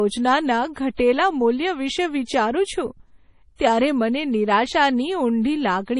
યોજનાના ઘટેલા મૂલ્ય વિશે વિચારું છું ત્યારે મને નિરાશાની ઊંડી લાગણી